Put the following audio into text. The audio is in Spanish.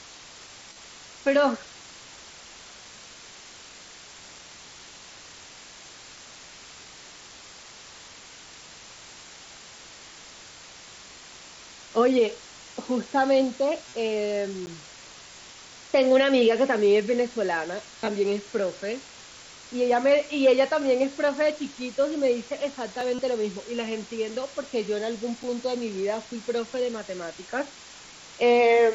Pero, oye, justamente em, tengo una amiga que también es venezolana, también es profe. Y ella, me, y ella también es profe de chiquitos y me dice exactamente lo mismo. Y las entiendo porque yo en algún punto de mi vida fui profe de matemáticas. Eh,